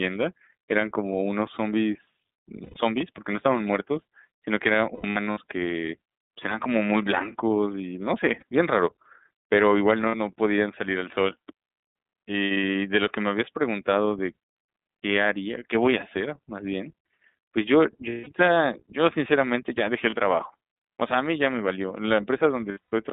Leyenda. Eran como unos zombies, no zombies, porque no estaban muertos, sino que eran humanos que pues, eran como muy blancos y no sé, bien raro. Pero igual no, no podían salir al sol. Y de lo que me habías preguntado de qué haría, qué voy a hacer, más bien, pues yo, yo ahorita, yo sinceramente ya dejé el trabajo. O sea, a mí ya me valió. La empresa donde estoy